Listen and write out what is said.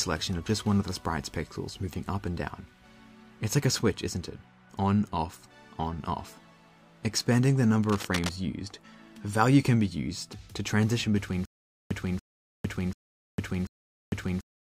selection of just one of the sprite's pixels moving up and down. It's like a switch, isn't it? On, off, on, off. Expanding the number of frames used, value can be used to transition between